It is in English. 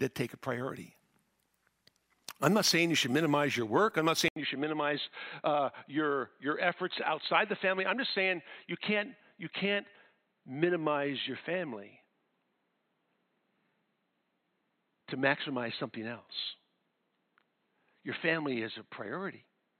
that take a priority. I'm not saying you should minimize your work. I'm not saying you should minimize uh, your, your efforts outside the family. I'm just saying you can't, you can't minimize your family to maximize something else. Your family is a priority.